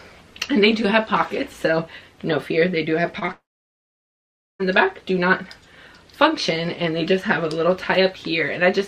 and they do have pockets so no fear they do have pockets in the back do not function and they just have a little tie up here and I just